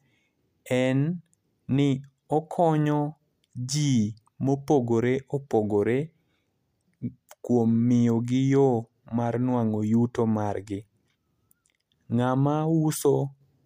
en ni okonyo ji mopogore opogore kuom miyo gi yo mar nwang'o yuto margi. Ng'ama uso